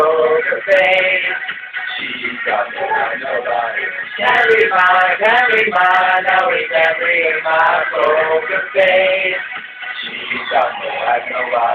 poker face. She's got me like nobody. Can remind, can remind, always that is my poker face. She's got me like nobody.